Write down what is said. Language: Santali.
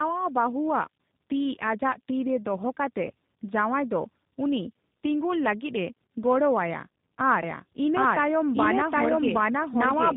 ᱱᱟᱣᱟ ᱵᱟᱹᱦᱩᱣᱟᱜ ᱛᱤ ᱟᱡᱟᱜ ᱛᱤᱨᱮ ᱫᱚᱦᱚ ᱠᱟᱛᱮ ᱡᱟᱣᱟᱭ ᱫᱚ ᱩᱱᱤ ᱛᱤᱸᱜᱩᱱ ᱞᱟᱹᱜᱤᱫᱼᱮ ᱜᱚᱲᱚ ᱟᱭᱟ ᱟᱨ ᱤᱱᱟᱹ ᱛᱟᱭᱚᱢ ᱵᱟᱱᱟ ᱦᱚᱲᱜᱮ ᱱᱟᱣᱟ